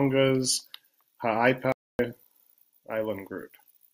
Tonga's Ha'apai island group.